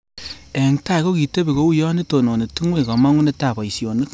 Eng tai kokitebi kouyo itononi tungwek kamongunetab boisionik